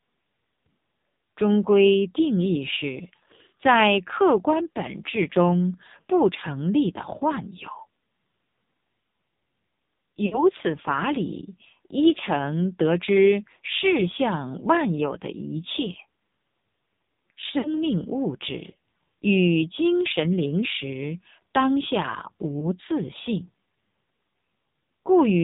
终归定义是，在客观本质中不成立的幻有。由此法理，一乘得知世相万有的一切，生命物质与精神灵识当下无自信。故